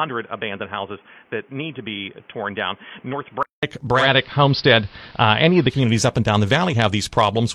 100 abandoned houses that need to be torn down. North Braddock, Braddock, Homestead, uh, any of the communities up and down the valley have these problems